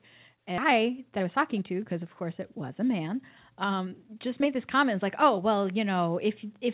guy that I was talking to, because of course it was a man, um, just made this comment. It's like, oh well, you know, if if